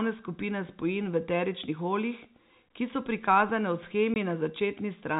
skupine spojin v eteričnih oljih, ki so prikazane v shemi na začetni strani